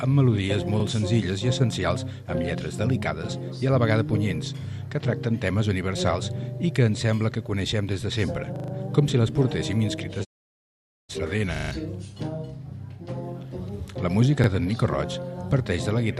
amb melodies molt senzilles i essencials, amb lletres delicades i a la vegada punyents, que tracten temes universals i que ens sembla que coneixem des de sempre, com si les portéssim inscrites nostre ADN. La música d'en Nico Roig parteix de la